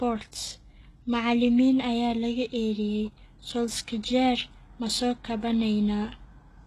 Sports) Macallimiin ayaa laga eryay, Solskjaer ma soo kabanaynaa?